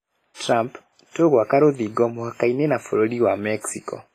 Trump: Tũgwaka rũthingo mũhakainĩ na bũrũri na Mexico.